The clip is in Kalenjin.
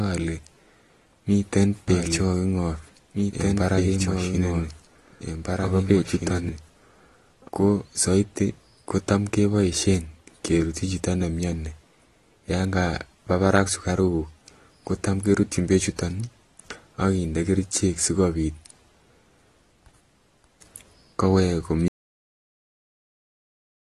ale miten bek chekakingap eng barak eng mashini nii ako bek chuton ko saiti kotam keboisyen kerutyi chito nemnyoni yan kaba barak sikaruk kotam kerutyin bek chuton sikobit kowek komnye